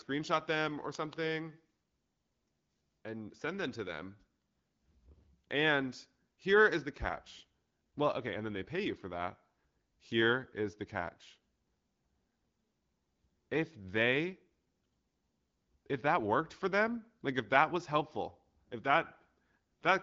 screenshot them or something and send them to them. And here is the catch. Well, okay, and then they pay you for that. Here is the catch. If they if that worked for them, like if that was helpful, if that that